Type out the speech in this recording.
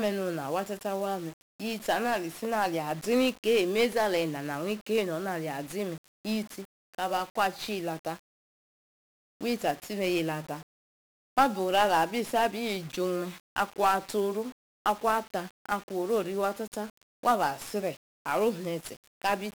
ni-na watsa-tsa waa mme yitsi ana alisina ala ya zi ni kaa mezi ala yi nanor nike una ala ya zi meh yitsi ana alisina ala ya zi ni kaa mezi ala yi nanor nike una ala ya zi meh yitsi ka akwo achiela ta wa wi yitsi atsi me nyielah ta wa boru alah bi si ijun me akun atsoru akun ata kun orori waa tsa tsa waba sre arom netse ka bi yitsi